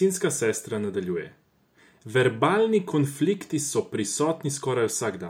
Medicinska sestra nadaljuje: "Verbalni konflikti so prisotni skoraj vsak dan,